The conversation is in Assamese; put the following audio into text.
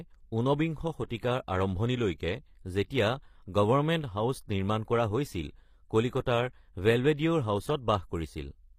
ঊনবিংশ শতিকাৰ আৰম্ভণিলৈকে, যেতিয়া 'গৱৰ্ণমেন্ট হাউচ' নিৰ্মাণ কৰা হৈছিল, কলিকতাৰ বেলভেডিয়েৰ হাউচত বাস কৰিছিল ।